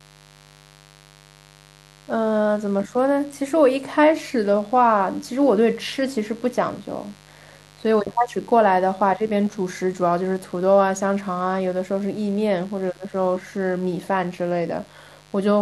嗯，呃怎么说呢？其实我一开始的话，其实我对吃其实不讲究，所以我一开始过来的话，这边主食主要就是土豆啊、香肠啊，有的时候是意面，或者有的时候是米饭之类的，我就